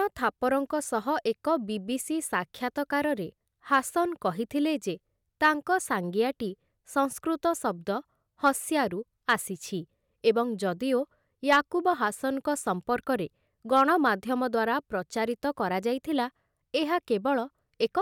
ଥାପରଙ୍କ ସହ ଏକ ବି.ବି.ସି. ସାକ୍ଷାତକାରରେ ହାସନ୍‌ କହିଥିଲେ ଯେ ତାଙ୍କ ସାଙ୍ଗିଆଟି ସଂସ୍କୃତ ଶବ୍ଦ 'ହସ୍ୟା'ରୁ ଆସିଛି ଏବଂ ଯଦିଓ ୟାକୁବ ହାସନ୍‌ଙ୍କ ସମ୍ପର୍କରେ ଗଣମାଧ୍ୟମ ଦ୍ୱାରା ପ୍ରଚାରିତ କରାଯାଇଥିଲା, ଏହା କେବଳ ଏକ